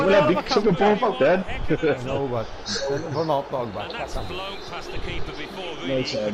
well, that'd be something point out, no, but we're not talking back. And